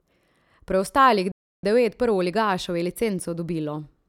Preostalih devet prvoligašev je licenco dobilo.